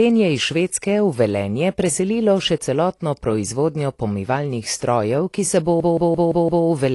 Gorenje iz Švedske v Velenje preselilo še celotno proizvodnjo pomivalnih strojev, ki se bo v